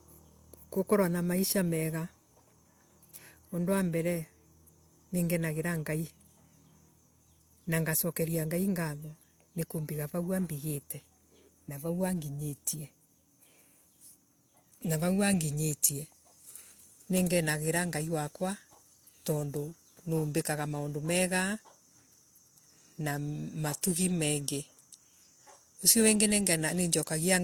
Gukorwa na maisha mega. undu wa mbere. ningenagira ngai na ngacokeria ngai. Ngatho ni kumbiga vauambigi te na vau anginyitie na vau anginyitie. Nii ngenagira ngai wakwa tondu niumbikaga maundu mega na matugi mengii. Ucio wingi ni ngena Ni njokagia